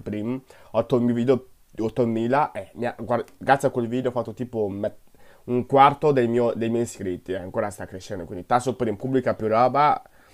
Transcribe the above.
Prime, 8.000 video, 8.000, eh, mia, guarda, grazie a quel video ho fatto tipo un quarto dei, mio, dei miei iscritti, eh, ancora sta crescendo, quindi Tassu Prime pubblica più roba,